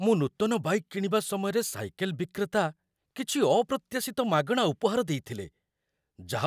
ମୁଁ ନୂତନ ବାଇକ୍‌ କିଣିବା ସମୟରେ ସାଇକେଲ ବିକ୍ରେତା କିଛି ଅପ୍ରତ୍ୟାଶିତ ମାଗଣା ଉପହାର ଦେଇଥିଲେ ଯାହା